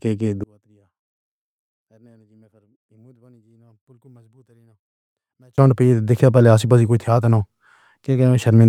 کے دُعا تِریا۔ رہنے میں فرق ہے۔ موڈی بنی۔ جینا بالکل مَضبوط رہنا۔ میں چوند پر دیکھے پہلے آس پاس کوئی یا تو شرمندگی